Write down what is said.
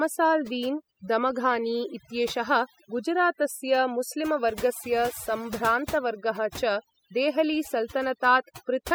शमसाल्दीन् Damghani इत्येषः, गुजरातस्य Muslim वर्गस्य सम्भ्रान्तवर्गः च, देहली सल्तनतात् पृथक्